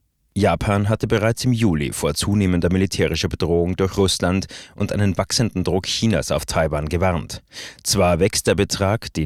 Japan hatte bereits im Juli vor zunehmender militärischer Bedrohung durch Russland und einen wachsenden Druck Chinas auf Taiwan gewarnt. Zwar wächst der Betrag, den